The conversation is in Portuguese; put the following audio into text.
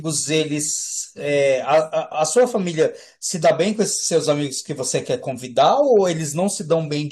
amigos, eles. é, a, a- a sua família se dá bem com esses seus amigos que você quer convidar ou eles não se dão bem